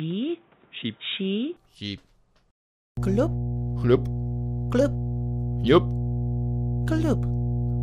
She. Sheep. She. Sheep. Club. Club. Club. Yup. Club.